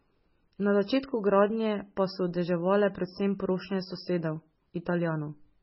Na začetku gradnje pa so deževale predvsem prošnje sosedov, Italijanov.